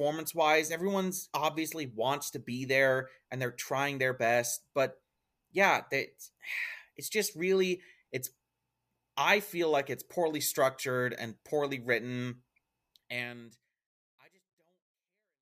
performance wise everyone's obviously wants to be there and they're trying their best but yeah that it's just really it's i feel like it's poorly structured and poorly written and I just don't care